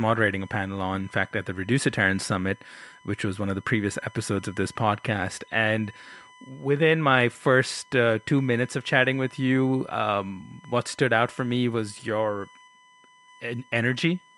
moderating a panel on, in fact, at the Reducitarian Summit, which was one of the previous episodes of this podcast. And within my first uh, two minutes of chatting with you, um, what stood out for me was your en- energy